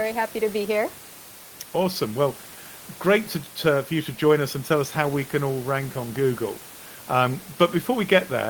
Very happy to be here. Awesome. Well, great to, to, uh, for you to join us and tell us how we can all rank on Google. Um, but before we get there,